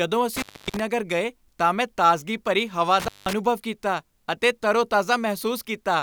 ਜਦੋਂ ਅਸੀਂ ਸ੍ਰੀਨਗਰ ਗਏ ਤਾਂ ਮੈਂ ਤਾਜ਼ਗੀ ਭਰੀ ਹਵਾ ਅਨੁਭਵ ਕੀਤਾ ਅਤੇ ਤਰੋਤਾਜ਼ਾ ਮਹਿਸੂਸ ਕੀਤਾ।